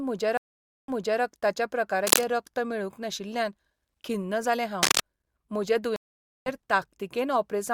म्हज्या रक्ताच्या प्रकाराचें रगत मेळूंक नाशिल्ल्यान खिन्न जाल्लें हांव. म्हज्या दुयेंसाचेर ताकतिकेन ओपेरासांव